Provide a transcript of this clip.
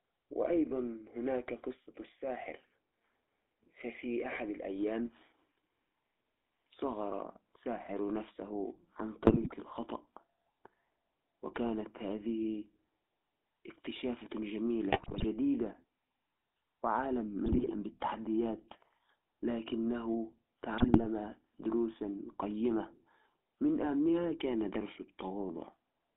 المغامرات الجديدة اللي يمر بيها.